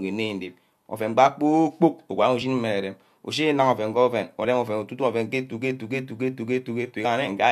ínem-inep oven mback kpor kpork uguwa ushineme ereme, ushíní írem oven go oven ke-etu ke̍-etu ke-etu ngaharer